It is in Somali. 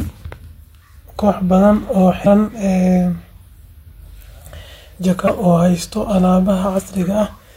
oo xidhan jaakado oo haysta aaladaha casriga ah